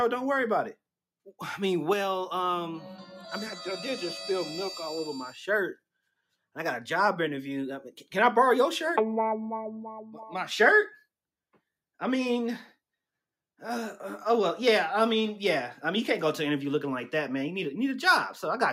Don't worry about it. I mean, well, um, I mean, I, did just spill milk all over my shirt. I got a job interview. I mean, can I borrow your shirt? My shirt? I mean, uh, uh, oh well, yeah. I mean, yeah. I mean, you can't go to an interview looking like that, man. You need a, you need a job. So I got